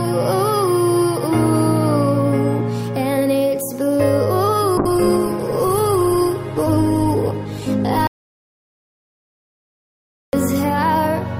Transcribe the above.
His hair,